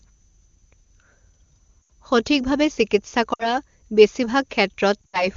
সঠিকভাৱে চিকিৎসা বেছিভাগ ক্ষেত্ৰত